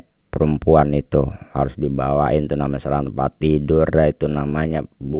perempuan itu harus dibawain itu namanya seorang tempat tidur yaitu namanya